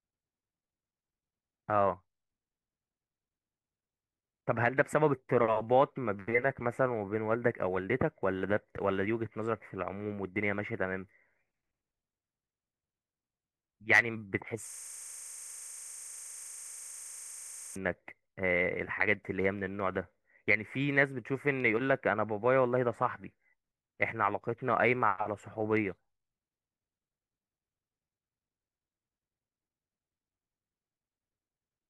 اه طب هل ده بسبب اضطرابات ما بينك مثلا وبين والدك او والدتك ولا ده بت- ولا دي وجهة نظرك في العموم والدنيا ماشية تمام يعني بتحس منك آه الحاجات اللي هي من النوع ده يعني في ناس بتشوف ان يقول لك انا بابايا والله ده صاحبي احنا علاقتنا قايمة على صحوبية